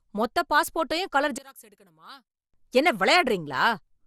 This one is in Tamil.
மொத்த பாஸ்போட்டையும் கலர் ஜெராக்ஸ் எடுக்கணுமா? என்ன விளையாடுறீங்களா?